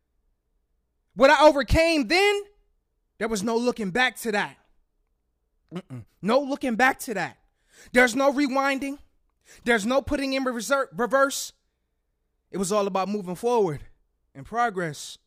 What I overcame then, there was no looking back to that. Mm-mm. No looking back to that. There's no rewinding, there's no putting in reverse. It was all about moving forward and progress.